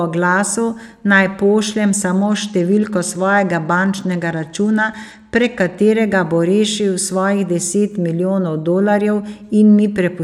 oglasu, naj pošljem samo številko svojega bančnega računa, prek katerega bo rešil svojih deset milijonov dolarjev in mi